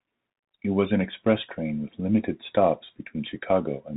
It was an express train with limited stops between Chicago and